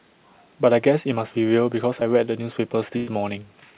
but I guess IT must be real because I read the newspapers this morning